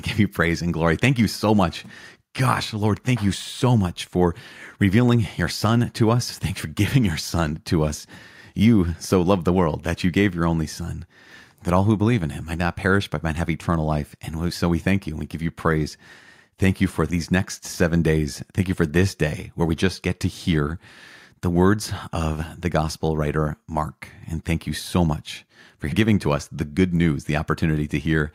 give you praise and glory. Thank you so much gosh, Lord, thank you so much for revealing your Son to us. Thanks for giving your Son to us. You so loved the world that you gave your only Son, that all who believe in him might not perish but might have eternal life. And so we thank you we give you praise. Thank you for these next seven days. Thank you for this day where we just get to hear the words of the gospel writer Mark. And thank you so much for giving to us the good news, the opportunity to hear